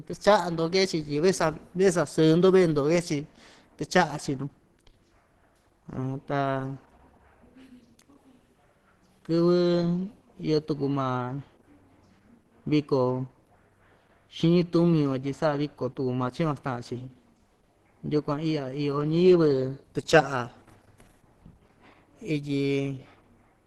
kutɨcha'a‑ndo kee‑chi tyi ve sa ve sa'a sɨɨ‑ndo vee‑ndo kee‑chi tɨcha'a‑chi nu ta kɨvɨ iyo tuku ma viko xiñi tumi van tyi sa'a viko tuku maa‑chi van sta'an‑chi yukuan iya iyo ñiyɨvɨ tɨcha'a ityi.